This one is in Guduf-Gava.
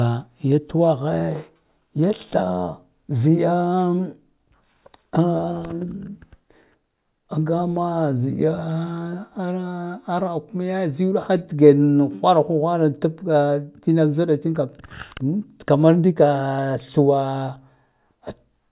twaghe ya tha ziya gama ziya rakumiye zi uɗaghe digena ghwaraku ghwaro tabka tsina zɗatsin kamar ndika twa